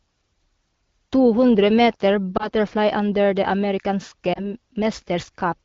200 meter butterfly under det amerikanske mesterskapet.